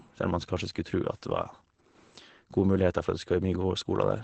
Selv om man s kanskje skulle tru at det var gode muligheter for at det skal være mye gode skoler der.